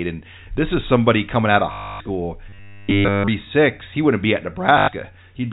and this is somebody coming out of school. If he had a 3 6, he wouldn't be at Nebraska. He'd